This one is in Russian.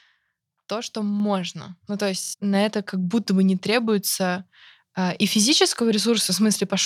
то, что можно. Ну, то есть на это как будто бы не требуется а, и физического ресурса, в смысле